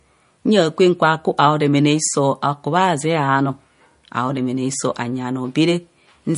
nya akwen ka ku aoremene isoo, aku bhazee anoo aoremene isoo anyi anoo baree